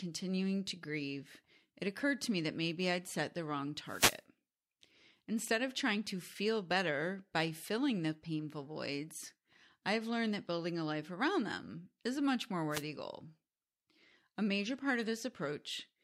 continuing to grieve, it occurred to me that maybe I'd set the wrong target. Instead of trying to feel better by filling the painful voids, I've learned that building a life around them is a much more worthy goal. A major part of this approach